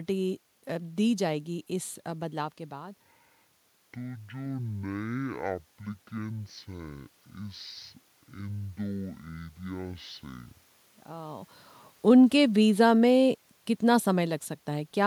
दी जाएगी इस बदलाव के बाद तो जो नए एप्लीकेंट्स हैं इस इन दो एरिया से उनके वीज़ा में कितना समय लग सकता है क्या